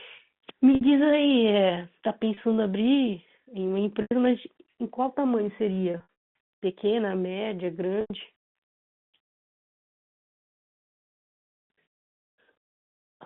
Me diz aí, é, tá pensando abrir em uma empresa, mas em qual tamanho seria? Pequena, média, grande?